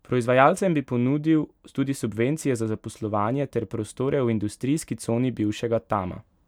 Proizvajalcem bi ponudil tudi subvencije za zaposlovanje ter prostore v industrijski coni bivšega Tama.